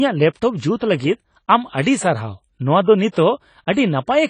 ᱤᱧᱟᱹᱜ ᱞᱮᱯᱴᱚᱯ ᱡᱩᱛ ᱞᱟᱹᱜᱤᱫ ᱟᱢ ᱟᱹᱰᱤ ᱥᱟᱨᱦᱟᱣ ᱾ ᱱᱚᱶᱟ ᱫᱚ ᱱᱤᱛᱚᱜ ᱟᱹᱰᱤ ᱱᱟᱯᱟᱭ ᱮ